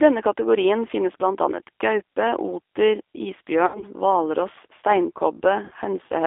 denne kategorien finnes blant annet gaupe, oter, isbjørn, hvalross, steinkobbe, hønsehauk